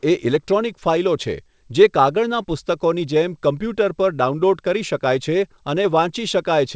એ electronic ફાઈલો છે જે કાગળનાં પુસ્તકોની જેમ કમ્પ્યુટર પર ડાઉનલોડ કરી શકાય છે અને વાંચી શકાય